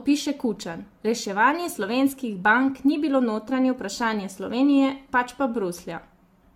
opiše Kučan: "Reševanje slovenskih bank ni bilo notranje vprašanje Slovenije, pač pa Bruslja.